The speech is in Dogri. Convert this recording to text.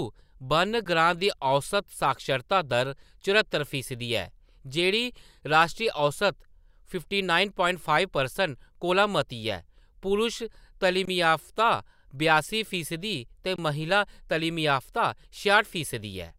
वन ग्रांऽ दी औसत साक्षरता दर चरह्त्तर फीसदी ऐ, जेह्‌‌ड़ी राश्ट्री औसत fifty nine point five percent कोला मती ऐ; पुरुश तलीमयाफ्ता बयासी फीसदी ते महिला तलीमयाफ्ता छेआट फीसदी ऐ।